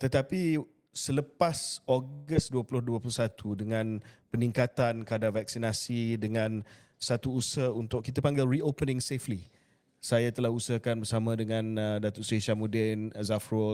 tetapi selepas Ogos 2021 dengan peningkatan kadar vaksinasi dengan satu usaha untuk kita panggil reopening safely saya telah usahakan bersama dengan uh, Datuk Seri Syamuddin, uh, Zafrul